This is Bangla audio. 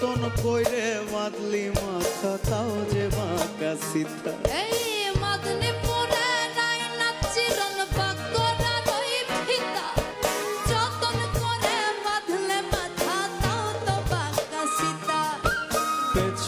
কইরে মাদলি মাথা তাও যে মাকা সীতা বাকা